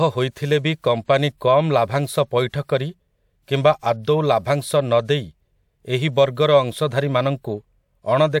ହୋଇଥିଲେ ବି କମ୍ପାନୀ କମ୍ ଲାଭାଂଶ ପୈଠ କରି କିମ୍ବା ଆଦୌ ଲାଭାଂଶ ନ ଦେଇ ଏହି ବର୍ଗର ଅଂଶଧାରୀମାନଙ୍କୁ ଅଣଦେଖା